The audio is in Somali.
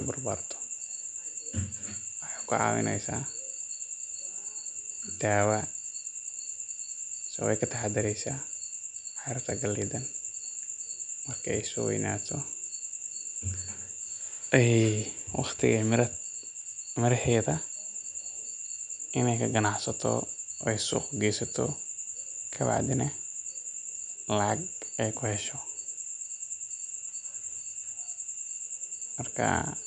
waxeey ka caawineysa daawa, waqti, aay ku ganacsato, kadib lacaga aay isticmaasho,